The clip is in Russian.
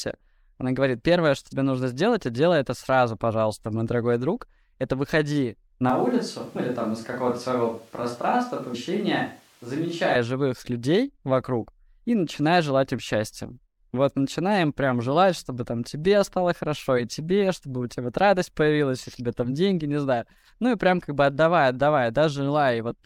она говорит, первое, что тебе нужно сделать, и делай это сразу, пожалуйста, мой дорогой друг, это выходи на улицу, ну или там из какого-то своего пространства, помещения, замечая живых людей вокруг и начиная желать им счастья. Вот начинаем прям желать, чтобы там тебе стало хорошо, и тебе, чтобы у тебя вот радость появилась, и тебе там деньги, не знаю. Ну и прям как бы отдавай, отдавай, да, желай вот